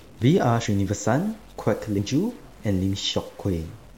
B R Sreenivasan Kwek Leng Joo and Lim Seok Hui